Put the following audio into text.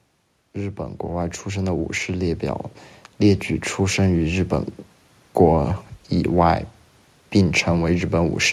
日本国外出身的武士列表列举出生于日本国以外，并成为日本武士